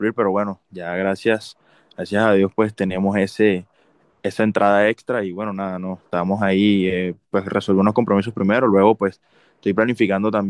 pero bueno, ya gracias, gracias a Dios pues tenemos ese esa entrada extra y bueno, nada, no, estábamos ahí, eh, pues resolver unos compromisos primero, luego pues estoy planificando